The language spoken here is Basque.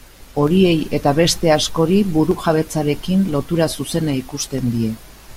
Horiei eta beste askori burujabetzarekin lotura zuzena ikusten die.